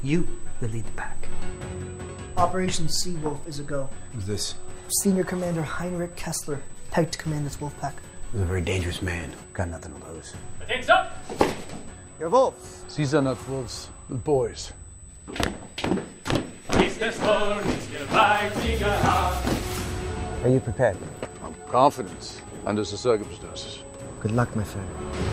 You will lead the pack. Operation Seawolf is a go. Who's this? Senior Commander Heinrich Kessler, tagged to command this wolf pack. He's a very dangerous man. Got nothing to lose. Attention up! You're wolves. These are not wolves, but boys. Are you prepared? I'm confident under the circumstances. Good luck, my friend.